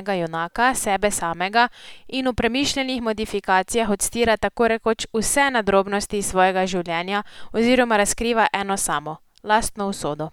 enega junaka, sebe samega, in v premišljenih modifikacijah odstira tako rekoč vse nadrobnosti iz svojega življenja oziroma razkriva eno samo, lastno usodo.